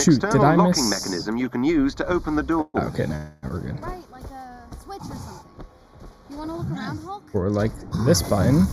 shoot, external did I miss? locking mechanism you can use to open the door. Okay, now we're good. Right, like a switch or something. You want to look around, Hulk? Or like this button